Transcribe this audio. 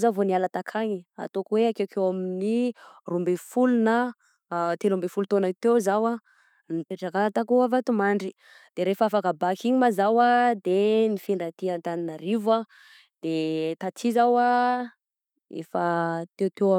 za vao niala takagny, ataoko hoa akekeo amin'ny hoe roa amby folo na telo amby folo teo za nipetraka takao a Vatomandry de refa afaka bacc iny ma zao de nifindra aty Anananarivo a de taty zao efa teoteo